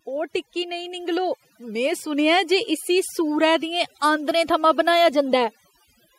ओह् टिक्की नेईं निङलो। में सुनेआ ऐ जे इस्सी सूरै दियें आंदरें थमां बनाया जंदा ऐ।